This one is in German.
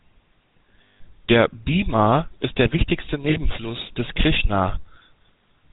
Der Bhima ist der wichtigste Nebenfluss des Krishna.